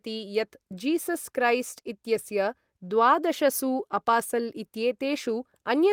यत् Jesus Christ इत्यस्य द्वादशसु अपासल् इत्येतेषु